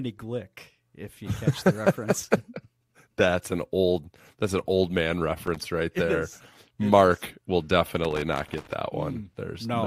Glick if you catch the reference that's an old that's an old man reference right there. Mark will definitely not get that mm, one. There's no,